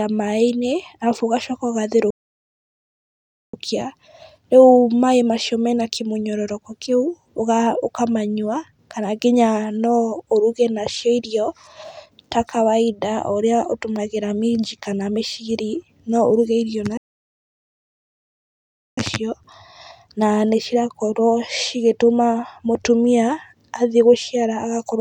maaĩ-inĩ, arabu ũgacoka ũgatherũkia, rĩu maaĩ macio mena kĩmũnyororoko kĩu , ũga ũkamanyua, na nginya no ũruge na cio irio, ta kawaida o ũrĩa ũtũmagĩra minji kana mĩciri , no ũruge irio na cio , na nĩ cirakorwo cigĩtũma mũtumia athiĩ gũciara agakorwo